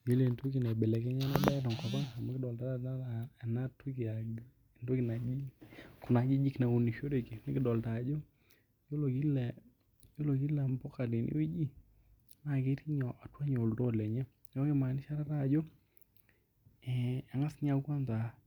Yiolo entoki naibelekenya tenkopang nikidol nai anaa enatoki nikidolta ajo kuna ajijik nikiunishoreki nikidolta ajo yiolo kila mpuka tenewueji netii atua oltoo lenye neaku kimaanisha ajo engas ninye kwanza aa